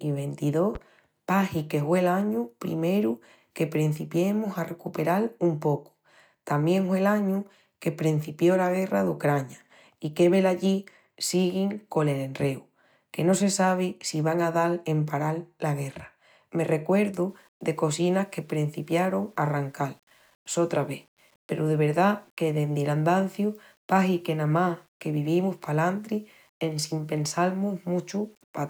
i ventidós pahi que hue l'añu primeru que prencipiemus a recuperal un pocu. Tamién hue l'añu qu'emprencipió la guerra d'Ucraña i velallí siguin col enreu, que no se sabi si van a dal en paral la guerra. Me recuerdu de cosinas que prencipiarun a arrancal sotra vés peru de verdá que dendi l'andanciu pahi que namás que vivimus palantri en sin pensal-mus muchu